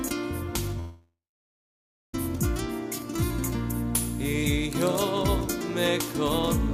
y yo me